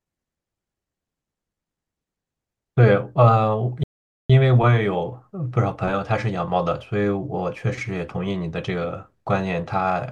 对，呃，因为我也有呃不少朋友他是养猫的，所以我确实也同意你的这个观念。它